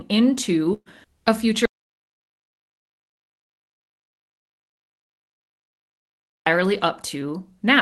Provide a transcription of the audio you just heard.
into a future entirely up to now.